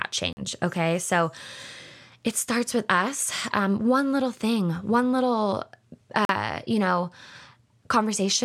that change. Okay. So it starts with us. Um, one little thing, one little, uh, you know, conversation